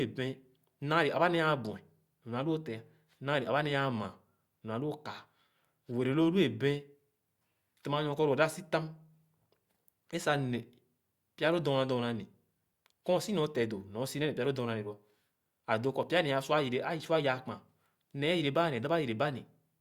é bẽẽn. Nããle ãbã nẽẽ ãã bu-en nɔr àlh õ te, nããle ãbã nẽẽ ãã maa nɔr alu õ kà. Wereloo lu é bẽẽn tẽma nɔr kɔ õ õdao sitam sah ne pya lõõ dɔɔna dɔɔna ne, kẽe si ne õ tẽ dõ nẽ õ si nee nè oya loo dɔɔna ne dõ. Ãdõõ kɔ pya nẽẽ ã sua yere, ã sua yaa kpããn. Nẽẽ é yèreba ã ne dap ã yereba nè,